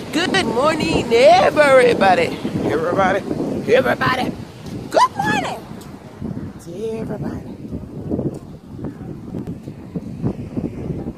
Good morning, everybody. Everybody. Everybody. Good morning everybody.